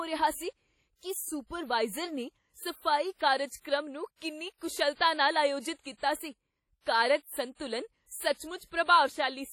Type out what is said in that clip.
ਰਿਹਾ ਸੀ ਕੀ ਸੁਪਰਵਾਈਜ਼ਰ ਨੇ ਸਫ਼ਾਈ ਕਾਰਜਕ੍ਰਮ ਨੂੰ ਕਿੰਨੀ ਕੁਸ਼ਲਤਾ ਨਾਲ ਆਯੋਜਿਤ ਕੀਤਾ ਸੀ! ਕਾਰਜ ਸੰਤੁਲਨ ਸੱਚਮੁੱਚ ਪ੍ਰਭਾਵਸ਼ਾਲੀ